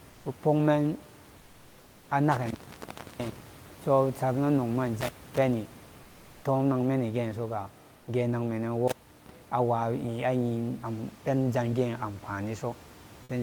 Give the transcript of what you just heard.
ku pogmen anagenen sosaram nan nagma ingangi peniga tum nagmenige soga genagmenenwo awawi ayeyi penjan gin anfaniso